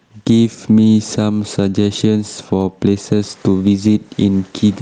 Give Me Some suggestions For Places to visit in